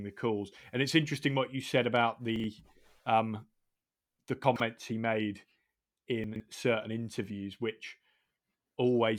the calls. And it's interesting what you said about the um, the comments he made in certain interviews, which always